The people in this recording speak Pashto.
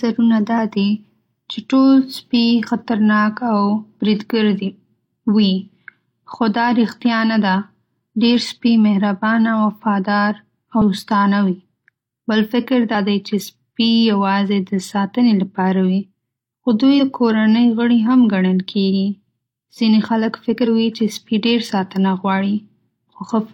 نظرونه دا دي چې ټول سپي خطرناک او بریدګر وي، خو دا ریښتیا نه ده. ډېر سپي مهربانه، وفادار او دوستانه وي. بل فکر دی چې سپي یوازې د ساتنې لپاره وي، خو دوی د کورنۍ غړي هم ګڼل کېږي. ځینې خلک فکر کوي چې سپي ډېر ساتنه غواړي ، خو